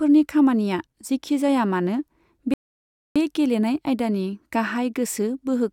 खामानिया, जिखिजायामानो, बे गेलेनाय आयदानि गाहाय गोसो बोहोग्रा।